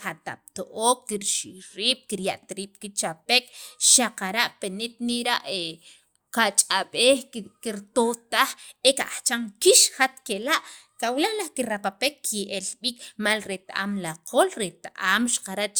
kijatab't ool kirxij riib' kirya't riib' pi chapek xaqara' pini't nera' kach'ab'ej kartotaj e kaj chiran kix jat kela' kawilan laj kirapapek ke'l b'iik rimal ret- am aqol ret- am xaqara'